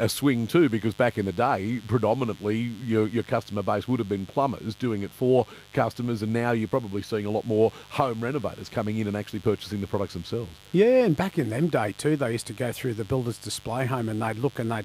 a swing too, because back in the day, predominantly your your customer base would have been plumbers doing it for customers and now you're probably seeing a lot more home renovators coming in and actually purchasing the products themselves. Yeah, and back in them day too, they used to go through the builder's display home and they'd look and they'd